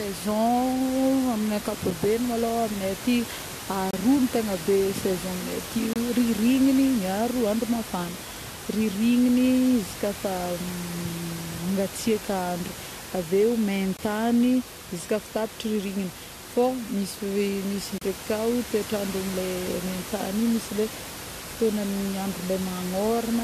saison amin'ny ankapobegny malôha aminay aty aroa no tegna be saison aminay aty io.ririgniny miaro andro mafagna, ririgniny iz'ka fa mangatseka andro avieo maintagny iz'ka tapitry ririgniny fô misy misy ndraiky ao toetr'andro aminle maintagny iny misy le fotôgna andro le magnoragna